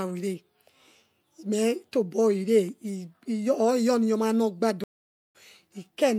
owo ire mokoba ire iyor or iyoniyioma nor gba dua ikenaya